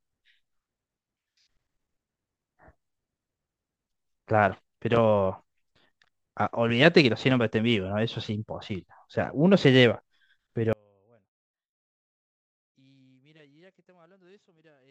claro, pero ah, olvídate que los 100 hombres estén vivos, ¿no? Eso es imposible. O sea, uno se lleva, pero bueno. Y mira, y ya que estamos hablando de eso, mira,